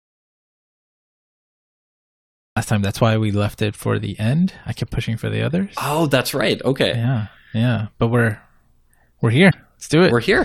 last time. That's why we left it for the end. I kept pushing for the others. Oh, that's right. Okay. Yeah, yeah. But we're we're here. Let's do it. We're here.